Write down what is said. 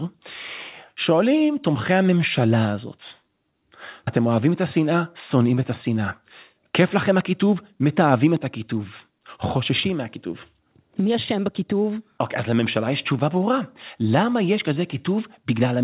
שואלים תומכי הממשלה הזאת, אתם אוהבים את השנאה? שונאים את השנאה. כיף לכם הכיתוב? מתעבים את הכיתוב. חוששים מהכיתוב. מי אשם בכיתוב? אוקיי, okay, אז לממשלה יש תשובה ברורה. למה יש כזה כיתוב? בגלל